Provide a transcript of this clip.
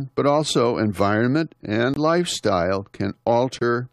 but also environment and lifestyle can alter